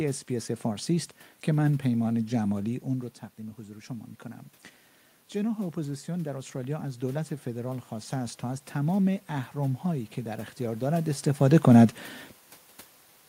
اسپیس فارسی است که من پیمان جمالی اون رو تقدیم حضور شما می کنم جناح اپوزیسیون در استرالیا از دولت فدرال خواسته است تا از تمام اهرم هایی که در اختیار دارد استفاده کند تا اطمینان حاصل